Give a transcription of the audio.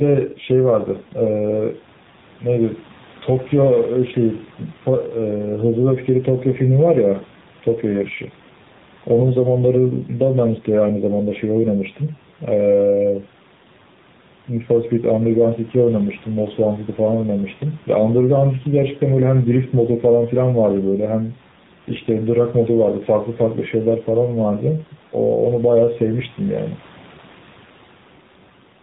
de şey vardı. Ee, neydi? Tokyo e, şey fo- e, Hızlı ve Öfkeli Tokyo filmi var ya. Tokyo yarışı. Onun zamanlarında ben işte aynı zamanda şey oynamıştım. Ee, Need for Speed Underground 2 oynamıştım. Most Wanted'ı falan oynamıştım. Ya Underground 2 gerçekten böyle hem drift modu falan filan vardı böyle. Hem işte drag modu vardı. Farklı farklı şeyler falan vardı. O, onu bayağı sevmiştim yani.